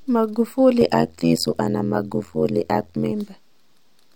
Magufuli ak Lissu anan Magufuli ak Membe?